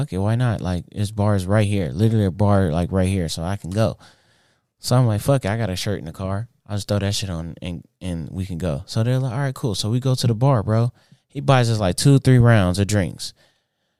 it, why not? Like, this bar is right here, literally a bar like right here, so I can go. So I'm like, fuck it, I got a shirt in the car. I'll just throw that shit on and and we can go. So they're like, all right, cool. So we go to the bar, bro. He buys us like two, three rounds of drinks.